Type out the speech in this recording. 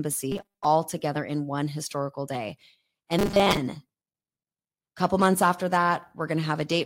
embassy all together in one historical day. And then a couple months after that, we're going to have a date